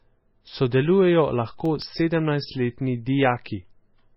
Sodelujejo lahko sedemnajstletni dijaki.